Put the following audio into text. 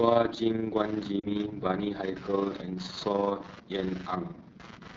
Chua Gim Guan Jimmy Bani Haykal and Saw Ean Ang